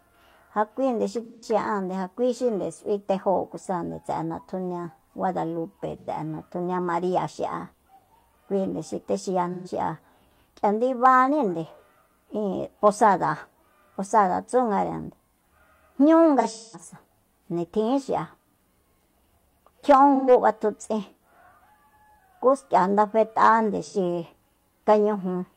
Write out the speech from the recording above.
Ja kui nde xi texin'ande ja kui nde s'ui tejokusa tse'e natjunia guadalupe tse'e natjunia maria xi'a kuinde xi te xiyajnu xi'a k'ia ndibanínde posada- posada tsúngarende jñúnga xi'asa nitjinjí xi'a tjia'úngu batutsin ku k'ia nda fet'a xi kañuju